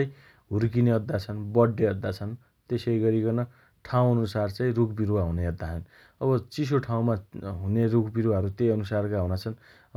चाइ हुर्किने अद्दा छन् । बढ्ढे अद्दा छन् । तेसइगरिकन ठाउँ अनुसार चाइ रुख विरुवा हुने अद्दा छन् । अब चिसो ठाउँमा हुने रुख विरुवाहरु तेइ अनुसारका हुना छन् ।